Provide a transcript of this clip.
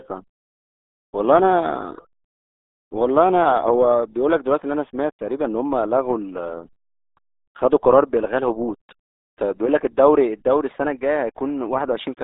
فاهم والله انا والله انا هو بيقول لك دلوقتي اللي انا سمعت تقريبا ان هم لغوا خدوا قرار بالغاء الهبوط فبيقول لك الدوري الدوري السنه الجايه هيكون 21